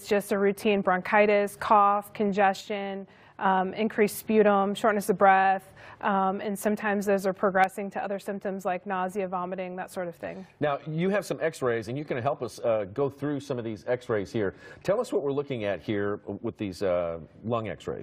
just a routine bronchitis, cough, congestion, um, increased sputum, shortness of breath, um, and sometimes those are progressing to other symptoms like nausea, vomiting, that sort of thing. Now, you have some x-rays, and you can help us uh, go through some of these x-rays here. Tell us what we're looking at here with these uh, lung x-rays.